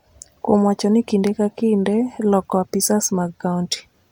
kuom wacho ni kinde ka kinde loko apisas mag kaonti